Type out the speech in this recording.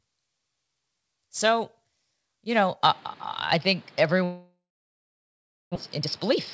So, you know, I, I, think everyone in disbelief,